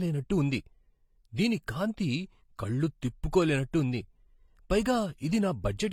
నమ్మలేనట్టు ఉంది! దీని కాంతి కళ్ళు తిప్పుకోలేనట్టు ఉంది, పైగా ఇది నా బడ్జెట్కి